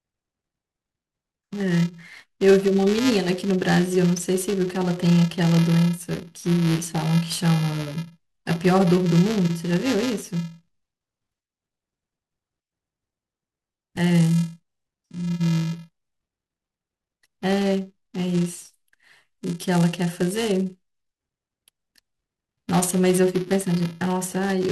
É. Eu vi uma menina aqui no Brasil, não sei se você viu que ela tem aquela doença que eles falam que chama a pior dor do mundo. Você já viu isso? É. Uhum. É, é isso. E que ela quer fazer. Nossa, mas eu fico pensando, gente, nossa, ai,